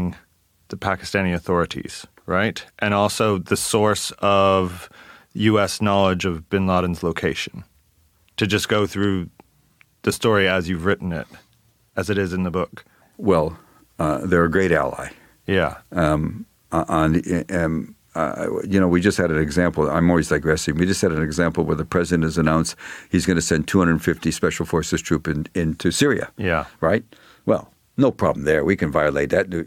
the Pakistani authorities, right? And also the source of U.S. knowledge of bin Laden's location. To just go through the story as you've written it, as it is in the book. Well, uh, they're a great ally. Yeah. Um, uh, on um, uh, you know, we just had an example. I'm always digressing. We just had an example where the president has announced he's going to send 250 special forces troops in, into Syria. Yeah. Right. Well, no problem there. We can violate that. You